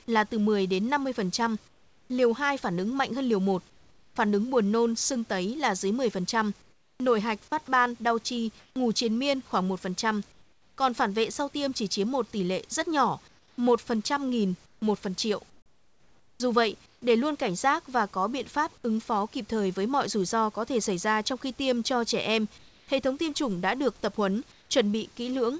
là từ 10 đến 50%, liều 2 phản ứng mạnh hơn liều 1, phản ứng buồn nôn, sưng tấy là dưới 10%, nổi hạch, phát ban, đau chi, ngủ triền miên khoảng 1%, còn phản vệ sau tiêm chỉ chiếm một tỷ lệ rất nhỏ, 1% nghìn 1 phần triệu. Dù vậy, để luôn cảnh giác và có biện pháp ứng phó kịp thời với mọi rủi ro có thể xảy ra trong khi tiêm cho trẻ em, hệ thống tiêm chủng đã được tập huấn, chuẩn bị kỹ lưỡng.